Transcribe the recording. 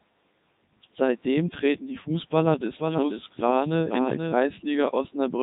Seitdem treten die Fußballer des TuS Glane in der Kreisliga